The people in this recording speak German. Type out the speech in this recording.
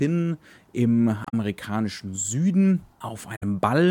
im amerikanischen Süden auf einem Ball,